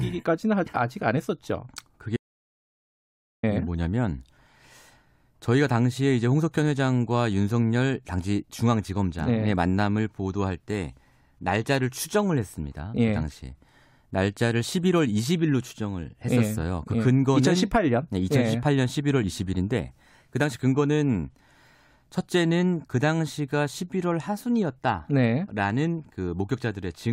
얘기까지는 아직 안 했었죠. 그게 예. 뭐냐면 저희가 당시에 이제 홍석현 회장과 윤석열 당시 중앙지검장의 네. 만남을 보도할 때 날짜를 추정을 했습니다. 예. 그당시 날짜를 11월 20일로 추정을 예. 했었어요. 그 예. 그 근거는 2018년 네, 2018년 예. 11월 20일인데 그 당시 근거는 첫째는 그 당시가 11월 하순이었다라는 네. 그 목격자들의